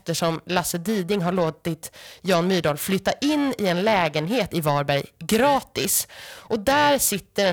eftersom Lasse Diding har låtit Jan Myrdal flytta in i en lägenhet i Varberg gratis. Och där sitter den